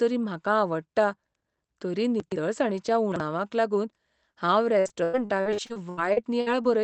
जरी म्हाकाआवडटा, तरी नितळसाणीच्या उणावाक लागून हांव रेस्टॉरंटाविशीं वायट नियाळ